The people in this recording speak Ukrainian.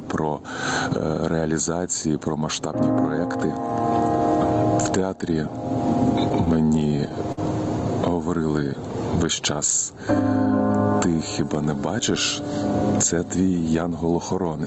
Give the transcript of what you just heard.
про е, реалізації, про масштабні проекти. В театрі мені говорили весь час: ти хіба не бачиш? Це твій янголохоронець.